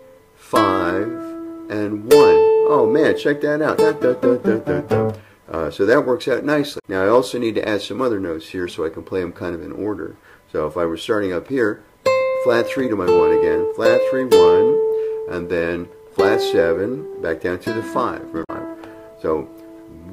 5, and 1. Oh man, check that out. Da, da, da, uh, so that works out nicely. Now I also need to add some other notes here so I can play them kind of in order. So if I were starting up here, flat 3 to my 1 again, flat 3, 1, and then flat 7, back down to the 5. Remember So